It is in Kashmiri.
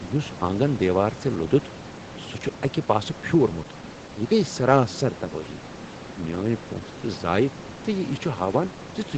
یُس آنگن دیوار ژےٚ لوٚدُتھ سُہ چھ اکہ پاسٕہ پھیورمت یہ گیہ سراسر تبٲہی، میٲنۍ پونسہٕ تہ ضایع، تہٕ یہ چھ ہاوان ز ژٕ